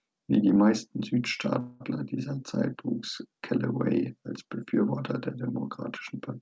Wie die meisten Südstaatler dieser Zeit wuchs Callaway als Befürworter der Demokratischen